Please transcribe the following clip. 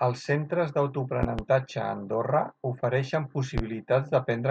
Els Centres d'Autoaprenentatge Andorra ofereixen possibilitats d'aprendre